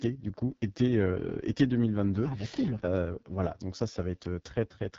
été du coup, été euh, été 2022. Ah bah cool. Euh, voilà, donc ça ça va être très très